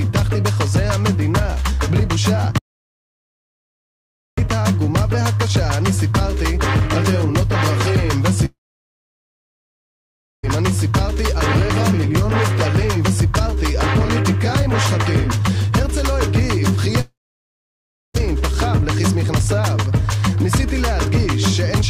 ימין פחם לכיס מכנסיו ניסיתי להדגיש שאין